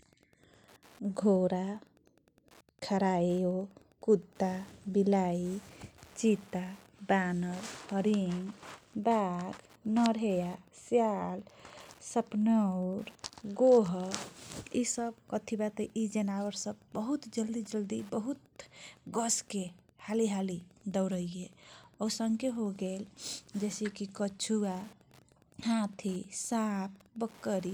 घोरा ,खरायो, कुता, बिलाइ ,चिता बानर, हरिङ, बाघ, नरेहा ,स्याल, सपनौर, गोह ,इसब कथि बाते इ जनावर सब बहुत जल्दी जल्दी बहुत गसके हालीहाली दउरैये आउसनके होगेल । जैसेकी, कछुवा, हाति, साप, बकरी,